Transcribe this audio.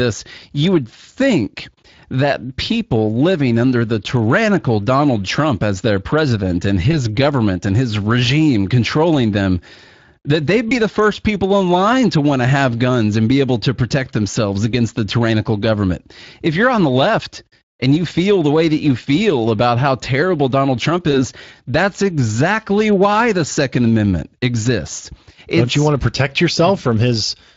this you would think that people living under the tyrannical Donald Trump as their president and his government and his regime controlling them that they'd be the first people in line to want to have guns and be able to protect themselves against the tyrannical government if you're on the left and you feel the way that you feel about how terrible Donald Trump is, that's exactly why the Second Amendment exists. It's, Don't you want to protect yourself from his